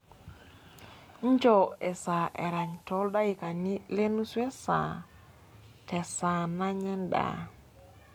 injoo esaa erany too ildaikani le nusu esaa te saa nanya endaa